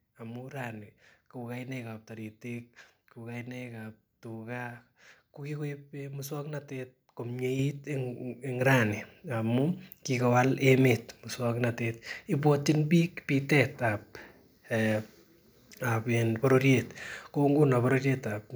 amuun rani kouu kainaikab taritik, kainaikab tuka, kokikoib musuaknotet komiet en rani ngamun kikowal emeet musuaknotet ibwatin bik bitet en bororiet kou ngunon bororiet tab